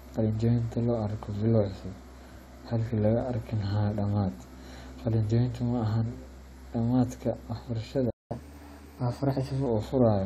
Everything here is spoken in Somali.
qalin jebinta loo arko bilow cusub, halkii laga arki lahaa dhammaad: "Qalin jebintu ma ahan dhammaadka waxbarashada, waa fure cusub oo furaya